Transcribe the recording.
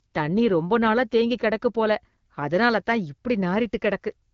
தண்ணி ரொம்ப நாளா தேங்கி கிடக்கு போல அதனாலதான் இப்படி நாறிட்டு கிடக்கு.